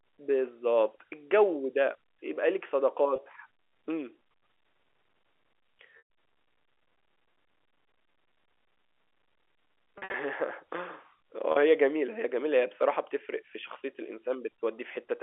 بالظبط الجو ده يبقى ليك صداقات امم اه هي جميلة هي جميلة هي بصراحة بتفرق في شخصية الإنسان بتوديه في حتة